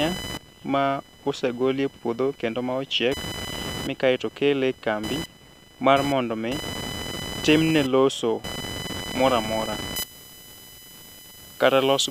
ma osegolie puodho, kendo ma ochiek mikae to okele e kambi mar mondo mi timne loso moro amora, kata los